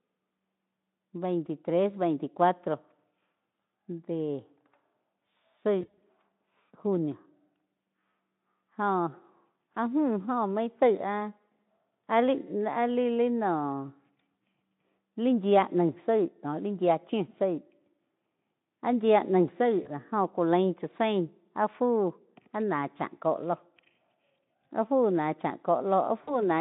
veinte tres, veinte cuatro de zaig junio jó áh múh joh maín taig áh lí-lí noh li yia naih zaig koh li yia chiu zaig áh yia naig zaig do joh ku lain tsá zein áh fu áh náh chá ko ló áh fu náh